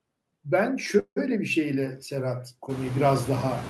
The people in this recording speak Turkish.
ben şöyle bir şeyle Serhat konuyu biraz daha